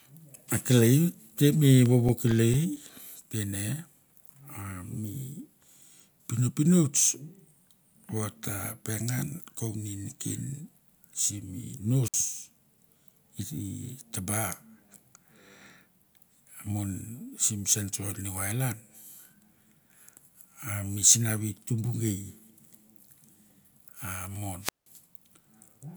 Akelei te mi vovo kelei te ne, a mi pinopinots ota pengan kouni neken simi nos i tabar on sentral niu ailan. A mi sinavei tumbu gei a mon